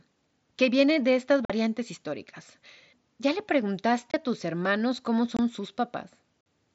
que viene de estas variantes históricas. ¿Ya le preguntaste a tus hermanos cómo son sus papás?